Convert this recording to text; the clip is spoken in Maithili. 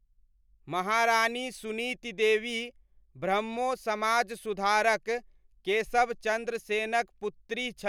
महारानी सुनीति देवी ब्रह्मो समाज सुधारक केशब चन्द्र सेनक पुत्री